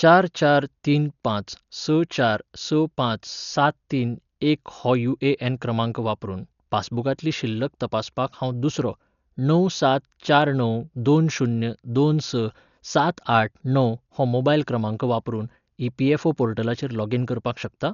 चार चार तीन पांच स चार स पांच सात तीन एक हो यूएएन क्रमांक वापरून पासबुकांतली शिल्लक तपासपाक हांव दुसरो णव सात चार णव दोन शुन्य दोन स सात आठ णव हो मोबायल क्रमांका वापरून ईपीएफओ पोर्टलाचेर लॉगिन करपाक शकतां?